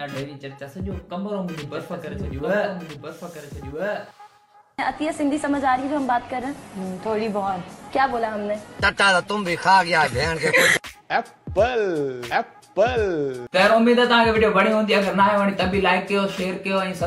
एॾा हेवी चर्चा सॼो कमरो मुंहिंजो बर्फ़ करे छॾियो है आती है सिंधी समझ आ रही है जो हम बात कर रहे हैं हम्म, थोड़ी बहुत क्या बोला हमने टटा तुम भी खा गया भेड़ के एप्पल एप्पल तेर उम्मीद है ताके वीडियो बणी होंदी अगर ना है वणी तभी लाइक कयो शेयर कयो और